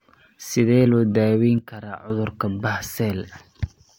Sidee loo daweyn karaa cudurka Behcet?